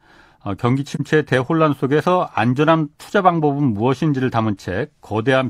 어, 경기 침체 대혼란 속에서 안전한 투자 방법은 무엇인지를 담은 책, 거대한